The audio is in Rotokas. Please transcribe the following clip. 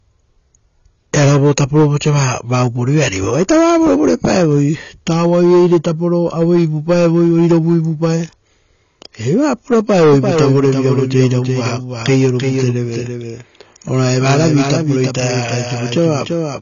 Earaga vo taporo vosa va, va upo rivere, ari evoa vaita va vurevure pae voi. Tauai vaire taporo aue iva pae voi oirovu ivu pae, eva pura pae voita vorevira vosa iravu vaita keioro pute reve. Ora eva ravi taporo ita evara oiso vosa